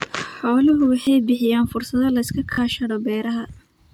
Xooluhu waxay bixiyaan fursado la iskaga kaashado beeraha.